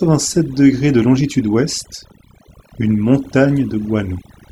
quatre-vingt-septe degré de longitude ouest… une montagne de guano…